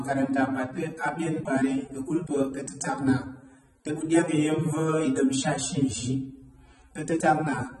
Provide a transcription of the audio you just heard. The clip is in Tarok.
makaranta pa̱ te a’ ɓyen pari, kakula pa̱ ka̱ tətak n’a te ɓu ɗyang iya̱n va̱ i ɗamshi ashe nzhi. Ka̱ tətak n’a